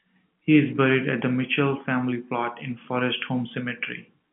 He is buried at the Mitchell family plot in Forest Home Cemetery.